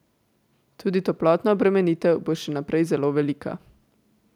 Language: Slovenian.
Tudi toplotna obremenitev bo še naprej zelo velika.